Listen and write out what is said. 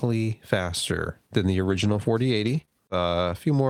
faster than the original 4080. Uh, a few more